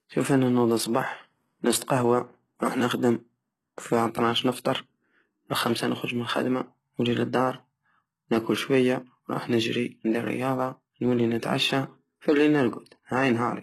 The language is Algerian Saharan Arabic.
شوف انا نوض صبح نستقهوة نروح نخدم فالطناش نفطر الخكسة نخرج مل الخدمة نولي لدار ناكل شوية نروح نجري ندير رياضة ونولي نتعشى فليل نرقد هاي نهاري